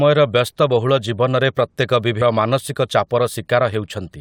ସମୟର ବ୍ୟସ୍ତବହୁଳ ଜୀବନରେ ପ୍ରତ୍ୟେକ ବିଭିନ୍ନ ମାନସିକ ଚାପର ଶୀକାର ହେଉଛନ୍ତି ।